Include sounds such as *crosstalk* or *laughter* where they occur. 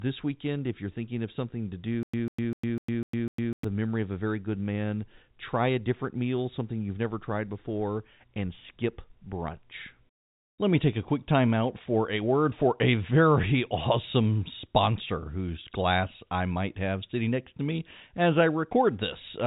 this weekend, if you're thinking of something to do the memory of a very good man, try a different meal, something you've never tried before, and skip brunch. Let me take a quick time out for a word for a very *laughs* awesome sponsor whose glass I might have sitting next to me as I record this,